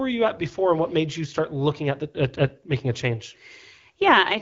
were you at before and what made you start looking at, the, at, at making a change? Yeah, I